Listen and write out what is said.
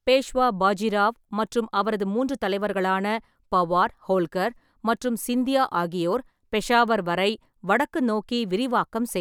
பேஷ்வா பாஜிராவ் மற்றும் அவரது மூன்று தலைவர்களான பவார், ஹோல்கர் மற்றும் சிந்தியா ஆகியோர், பெஷாவர் வரை வடக்கு நோக்கி விரிவாக்கம்